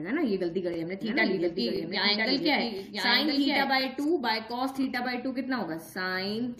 ना ये गलती करी हमने थीटा ली जबकि एंगल क्या है sign theta by two by cos theta by two कितना होगा साइन